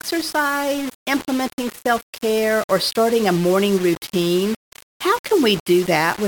exercise, implementing self care, or starting a morning routine, how can we do that